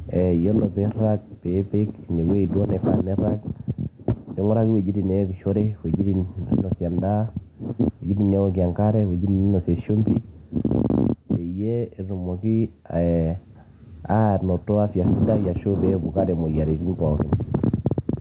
yiolo piirag piipik inewueji duo nifaa nirrag ning'uraki iwuejitin neepishore iwuejitin nainosie endaa iwuejitin neewokie enkare iwuejitin niinosie shumbi peyie etumoki anoto afya sidai ashu peepukare imoyiaritin pookin.